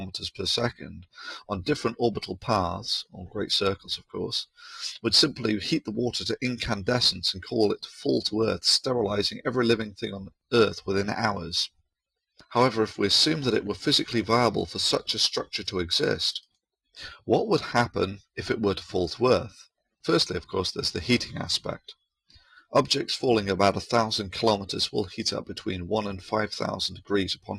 kilometers per second, on different orbital paths, on great circles of course, would simply heat the water to incandescence and call it to fall to Earth, sterilizing every living thing on Earth within hours. However, if we assume that it were physically viable for such a structure to exist, what would happen if it were to fall to Earth? Firstly, of course, there's the heating aspect. Objects falling about a thousand kilometers will heat up between one and five thousand degrees upon